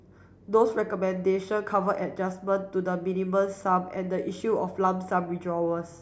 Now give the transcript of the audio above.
those recommendation cover adjustment to the Minimum Sum and the issue of lump sum withdrawals